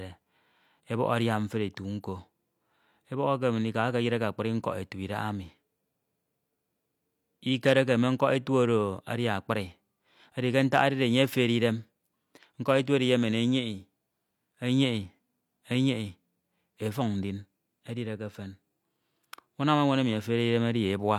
Ebọk adia mfri etu nko. Ebọk ekeme ndika ekeyire ke akpri nkọk etu idahaemi ikeneke me nkọk etu oro edi akpri edi ke ntak edide enye edi akpri nkọk etu oro iyenyehi, enyeghi, enyeghi efuñ ndin edire ke efen. Unam ofen emi efenede idem edi ebua.